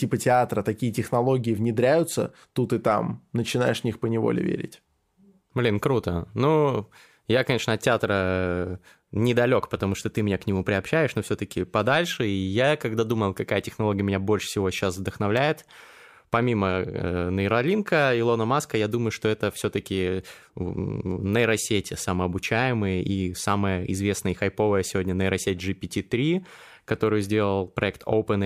типа театра такие технологии внедряются тут и там, начинаешь в них поневоле верить. Блин, круто. Ну, я, конечно, от театра э, недалек, потому что ты меня к нему приобщаешь, но все-таки подальше. И я, когда думал, какая технология меня больше всего сейчас вдохновляет, помимо э, нейролинка Илона Маска, я думаю, что это все-таки нейросети самообучаемые и самая известная и хайповая сегодня нейросеть GPT-3, которую сделал проект OpenAI.